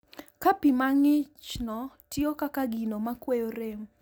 ka pi ma ng’ichno tiyo kaka gino makweyo rem.